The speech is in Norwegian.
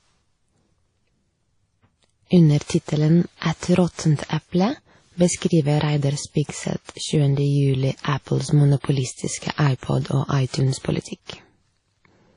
Under tittelen «Et råttent eple» beskriver Reidar Spigseth 7. juli Apples monopolistiske iPod- og iTunes-politikk.